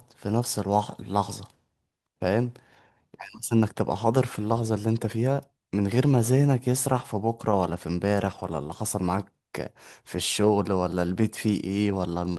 في نفس الوح- اللحظة فاهم يعني مثلا انك تبقى حاضر في اللحظة اللي انت فيها من غير ما ذهنك يسرح في بكرة ولا في امبارح ولا اللي حصل معاك في الشغل ولا البيت فيه ايه ولا